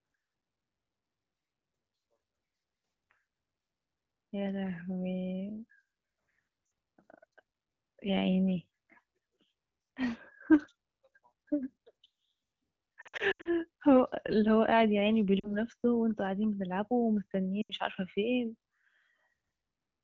يا لهوي يا عيني هو اللي هو قاعد يا عيني بيلوم نفسه وانتوا قاعدين بتلعبوا ومستنيين مش عارفة في ايه